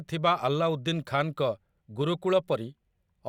ଥିବା ଆଲ୍ଲାଉଦ୍ଦିନ୍ ଖାନ୍‌ଙ୍କ ଗୁରୁକୁଳ ପରି